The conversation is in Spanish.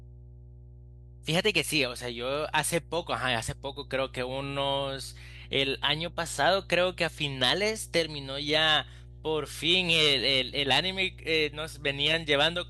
Fíjate que sí, o sea, yo hace poco, ajá, hace poco creo que unos, el año pasado creo que a finales terminó ya por fin el, el, el anime eh, nos venían llevando